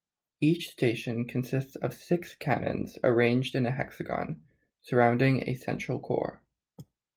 Each station consists of six cannons arranged in a hexagon, surrounding a central core.